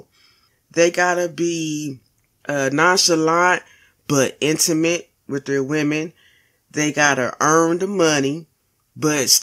They gotta be uh, nonchalant but intimate with their women. They gotta earn the money but